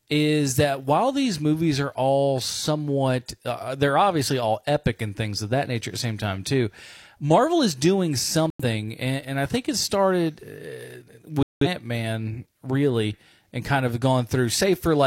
is that while these movies are all somewhat, uh, they're obviously all epic and things of that nature at the same time, too. Marvel is doing something, and, and I think it started uh, with Ant Man, really, and kind of gone through, say, for